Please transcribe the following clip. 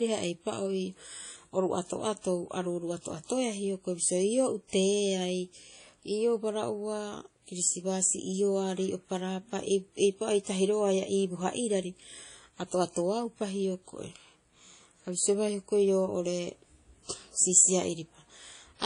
haia eipa'oo oru ato'atou. Aru oru ato'atoea hioko'i bisio ii'oo uteeai, ii'oo bara'oa kirisibaasi, ii'oo aarei oparaapa eitaro'oo haia iiboha irari. A ato'atoaupa hioko'i. A bisiobaa hioko'i oo'ore Siisia'iripa,